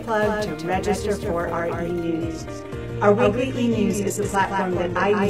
plug to register for our e news. Our weekly e news is the platform that I use